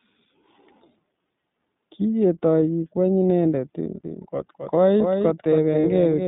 kiketoi kekweny inendet ngot koit kotebegee